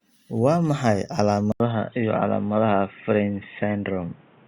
Waa maxay calaamadaha iyo calaamadaha Fryns syndrome?